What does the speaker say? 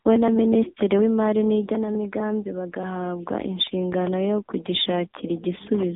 we na Minisitiri w’Imari n’Igenamigambi bagahabwa inshingano yo kugishakira igisubizo